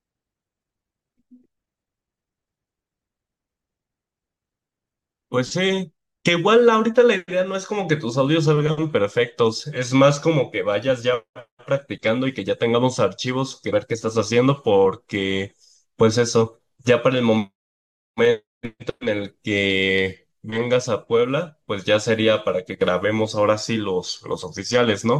Pues sí, que igual ahorita la idea no es como que tus audios salgan perfectos, es más como que vayas ya practicando y que ya tengamos archivos que ver qué estás haciendo porque pues eso, ya para el momento en el que vengas a Puebla, pues ya sería para que grabemos ahora sí los, los oficiales, ¿no?